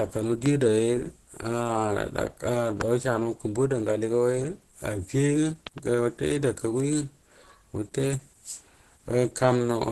dakaunaw die adayyarə do coandu kumbuə adan nnga ali gau ayrə affiyyara ga wate yəda kau gway ngwə wute kamnaw